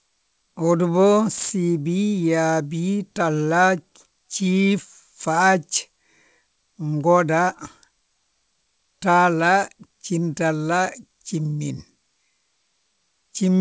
Bwodibo, gsiibi, yaabi gtahla, gjiif, faaj, ngooda, gtahala, gjintahla, gjimin, gjimin